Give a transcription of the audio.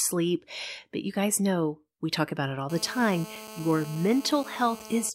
sleep. But you guys know we talk about it all the time. Your mental health is